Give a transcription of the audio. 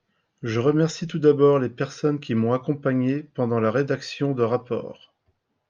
Je remercie tout d’abord les personnes qui m’ont accompagnée pendant la rédaction de rapport.